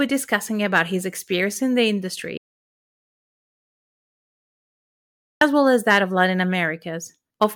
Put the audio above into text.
be discussing about his experience in the industry, as well as that of Latin Americas. Of